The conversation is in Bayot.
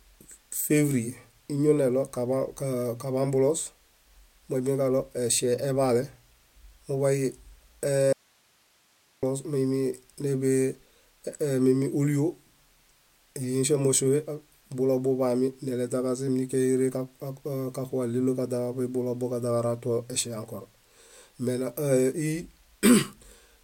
févrie íi mineɭo kaḃã- kaḃambulos, eŝe eḃale, muḃay ee- muimii néḃe mími óliyo, íhĩŝamaŝohe buloo buḃami neleźaġazim níkaere kúxuġaɭelo káźaġaḃe bulobo kaźaġara to eŝe ãkor. Menã áa- íi,